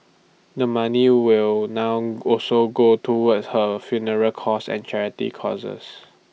the money will now also go towards her funeral costs and charity causes